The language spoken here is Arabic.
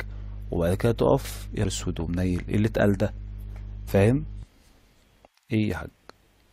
وبعد كده تقف يا اسود ومنيل ايه اللي اتقال ده فاهم ايه يا حاج